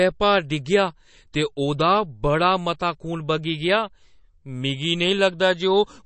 भार डिग्गेआ ते ओह्‌दा बड़ा मता खून बगी गेआ। मिगी नेईं लगदा जे ओह्